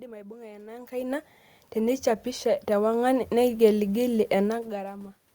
aibung'a ena enkaina teneichapisha tewang'an nenegeili ena garama.